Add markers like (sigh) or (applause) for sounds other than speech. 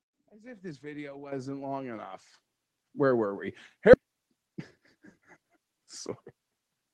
As if this video wasn't long enough. Where were we? Harold III. (laughs) Sorry.